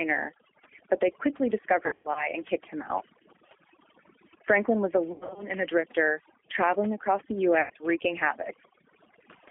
minor, but they quickly discovered the lie and kicked him out. Franklin was alone and a drifter, traveling across the U.S., wreaking havoc.